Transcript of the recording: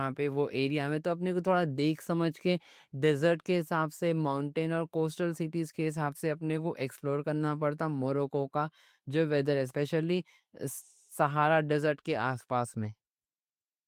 وہاں پہ وہ ایریا میں تو اپنے کو تھوڑا دیکھ سمجھ کے ڈیزرٹ کے حساب سے، ماؤنٹین اور کوسٹل سٹیز کے حساب سے اپنے کو ایکسپلور کرنا پڑتا موروکو کا جو ویدر اسپیشلی سہارا ڈیزرٹ کے آس پاس میں